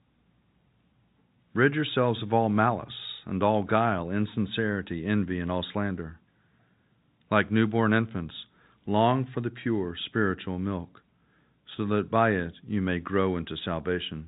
Rid yourselves of all malice and all guile, insincerity, envy, and all slander. Like newborn infants, long for the pure spiritual milk, so that by it you may grow into salvation.